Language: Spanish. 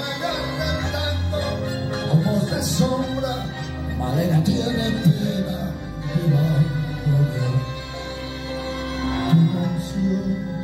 Malena tiene pena a de tu canción.